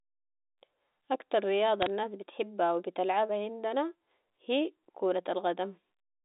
اكتر رياضة الناس بتحبها و بتلعبها عندنا هي كورة القدم.